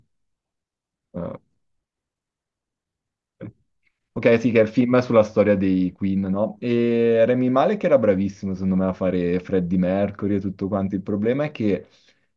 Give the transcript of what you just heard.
eh, Ok, sì, che è il film sulla storia dei Queen, no? E Rami Malek era bravissimo, secondo me, a fare Freddie Mercury e tutto quanto. Il problema è che